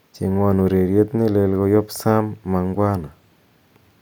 cheng'won ureryet nelel koyop sam mangwana